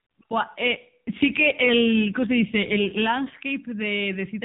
Buah, eh, sí que el, ¿cómo se dice? El landscape de, de citas